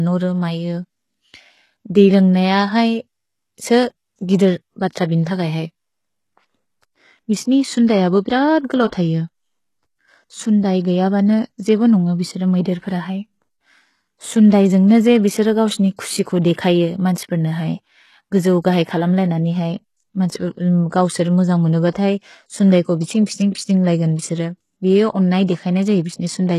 हनुर मैये। देइलन्ग न य है, स गिदर् बत्र बिनि थकै है। भिस्नि सुन्दैय ब बेरत् ग्लो थैये। सुन्दै गय ब न जेब नोन्ग बिसेर म्विदेर् पर है। सुन्दै जेन्ग् न जै, बिसेर गौस्ने कुसि को देखैये, मन्छिपुर्न है। गिजिउग है, कलम्लै न नि है। मन्छिपुर् कौसेरे मुज मुनु ब थै। सुन्दै को बिछिन्ग्, पिछ्तिन्ग्, पिछ्तिन्ग् लैगेन् बिसेर। भियो ओनै देखैने ज हि बिस्नि सुन्दै